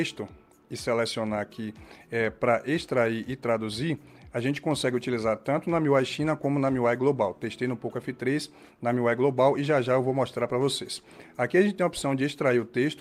texto, e selecionar aqui é, para extrair e traduzir, a gente consegue utilizar tanto na MIUI China como na MIUI Global. Testei no Poco F3, na MIUI Global e já já eu vou mostrar para vocês. Aqui a gente tem a opção de extrair o texto